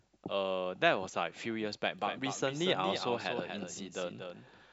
uh that was like few years back but recently I also had a incident